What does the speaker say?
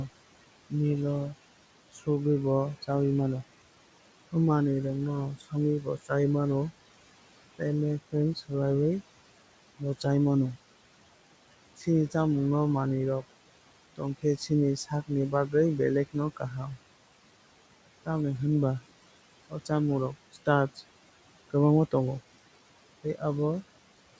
mill o sugwui bo chawui mano. O manwui rok no songwui bo chai mano tei maifen swlamwui bo chai mano. Chini chamungo o manwui rok tongkhe chini sakni bagwui belai no kaham. Tamoni hinba o chamungo starch kwbangma tongo tei abo chini